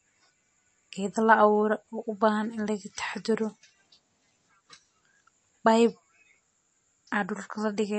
geedda la awoora u baahan la iga taxduuru pipe aad ul kala dhige